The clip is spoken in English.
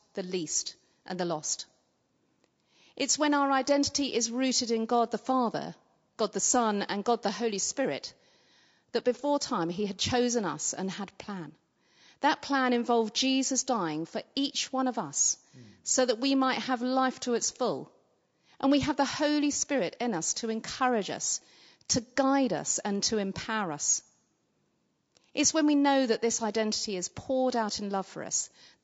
the least, and the lost. It's when our identity is rooted in God the Father, God the Son, and God the Holy Spirit that before time He had chosen us and had plan. That plan involved Jesus dying for each one of us mm. so that we might have life to its full. And we have the Holy Spirit in us to encourage us, to guide us, and to empower us. It's when we know that this identity is poured out in love for us